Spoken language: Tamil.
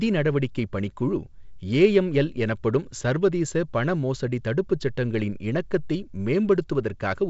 நடவடிக்கை பணிக்குழு ஏஎம்எல் எனப்படும் சர்வதேச பணமோசடி தடுப்பு சட்டங்களின் இணக்கத்தை மேம்படுத்துவதற்காக